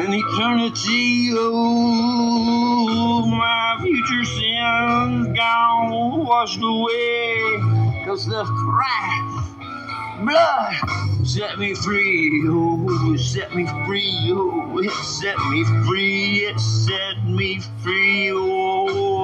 in eternity. Oh, my future sins gone, washed away clouds of cry, blood. Set me free, oh, set me free, oh, it set me free, it set me free, oh.